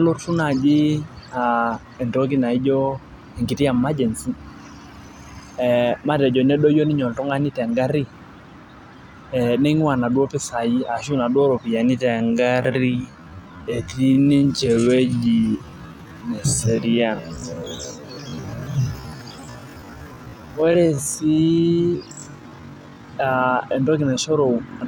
tenelotu naaji aa entoki naijo emergency matejo nedoyio ninye oltungani te gari, ning'uaa inaduoo pisai ashu inaduoo ropiyiani tegari etii ninche ewueji neserian. ore sii entoki naishoru